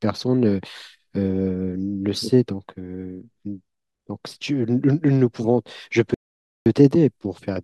personne. euh, euh, le sait, donc, euh, donc si tu, nous, nous- nous pouvons, je peux t'aider pour faire